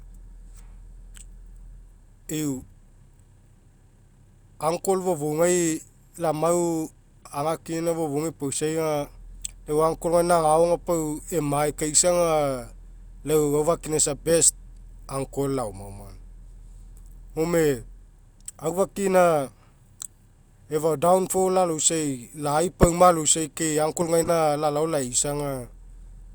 eu- uncle fofougai lau amau aga akina gaina fofougai epoisai aga au uncle gaina agao aga emae kai isa aga lau aufakina isa aga iau best uncle laomoma moia. Gome aufakina efau downfall aloisai laipauma aloisai kai uncle gaina lalao laisa aga.